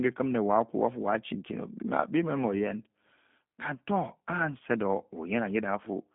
batuney odah odah le kambe pator oyen letem oke banel bam a be tu kem laku be bong emen ke yen ah ye baned imbe para temak below